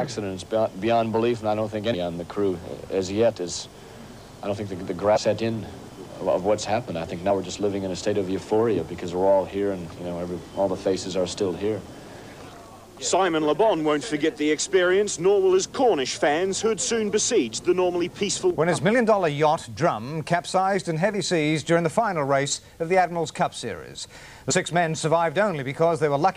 accident. It's beyond, beyond belief, and I don't think anybody on the crew as yet is... I don't think the, the gravity set in of what's happened. I think now we're just living in a state of euphoria because we're all here and, you know, every, all the faces are still here. Simon Le Bon won't forget the experience, nor will his Cornish fans who'd soon besiege the normally peaceful... When his million-dollar yacht, Drum, capsized in heavy seas during the final race of the Admiral's Cup Series. The six men survived only because they were lucky